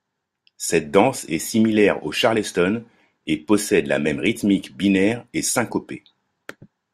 Cette danse est similaire au charleston et possède la même rythmique binaire et syncopée.